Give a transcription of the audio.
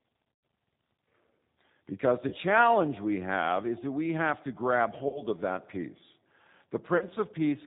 Because the challenge we have is that we have to grab hold of that peace. The prince of peace